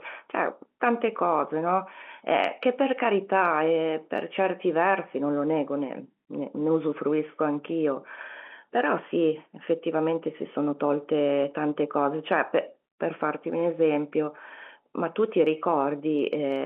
cioè tante cose, no? Eh, che per carità e per certi versi, non lo nego, ne, ne- ne usufruisco anch'io, però sì, effettivamente si sono tolte tante cose, cioè per per farti un esempio. Ma tu ti ricordi eh,